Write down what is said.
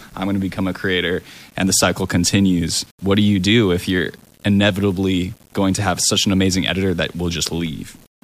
I'm going to become a creator. And the cycle continues. What do you do if you're inevitably going to have such an amazing editor that will just leave?